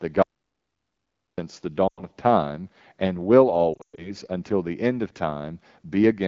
that God since the dawn of time, and will always, until the end of time, be